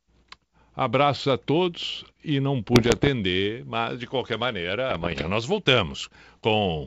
abraços a todos e não pude atender, mas de qualquer maneira, amanhã nós voltamos com